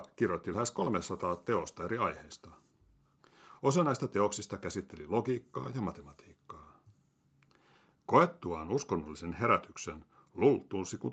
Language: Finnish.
kirjoitti lähes 300 teosta eri aiheista – Osa näistä teoksista käsitteli logiikkaa ja matematiikkaa. Koettuaan uskonnollisen herätyksen, Lull tunsi